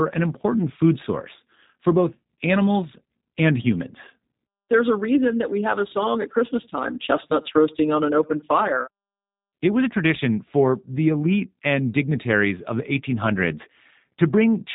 an important food source for both animals and humans. There's a reason that we have a song at Christmas time, chestnuts roasting on an open fire. It was a tradition for the elite and dignitaries of the 1800s to bring